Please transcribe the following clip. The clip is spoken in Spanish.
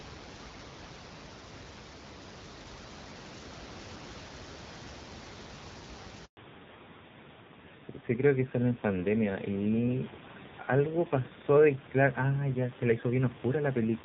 Sí, sí, creo que salió en pandemia y algo pasó de que, claro, ah, ya es que la hizo bien oscura la película,